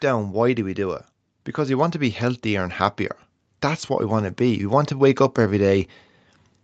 down, why do we do it? Because we want to be healthier and happier. That's what we want to be. We want to wake up every day